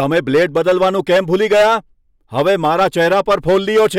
તમે બ્લેડ બદલવાનું કેમ ભૂલી ગયા? હવે મારા ચહેરા પર ફોલ્લીઓ